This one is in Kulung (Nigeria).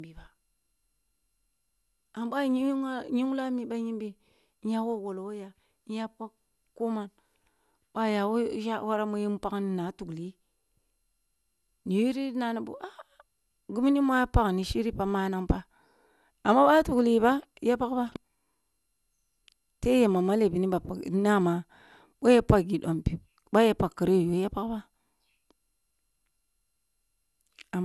ba. Amma boh a nyigh a mi bah nyimbi inya wolwooloh wogh ya, in yap ag ko man, boh oya who shawara mu yin pagni na tugli yi, ni yiri nanuboh a gimini mu ya pagni shiri bah manahg fa amma boh a tughiyi bay a pagba tebeh yamba maleh bini ba ma boh ya paggi dom pib bih ya pag kareh yogh ya pagh ba, amma